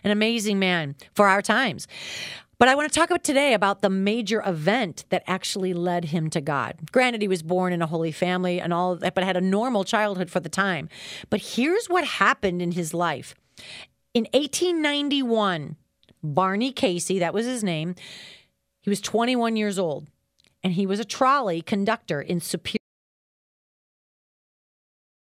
An amazing man for our times. But I want to talk about today about the major event that actually led him to God. Granted, he was born in a holy family and all that, but had a normal childhood for the time. But here's what happened in his life. In 1891, Barney Casey, that was his name. He was 21 years old and he was a trolley conductor in Superior,